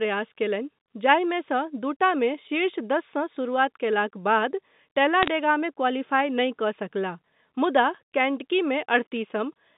प्रयास कयलनि, जाहिमे सँ दूटा मे शीर्ष दससँ शरुआत कयलाक बाद टैलाडेगामे क्वालीफाई नहि कऽ सकलाह मुदा केंटकीमे अठतीसम